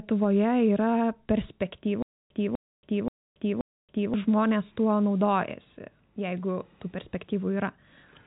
lietuvoje yra perspektyvų žmonės tuo naudojasi jeigu tų perspektyvų yra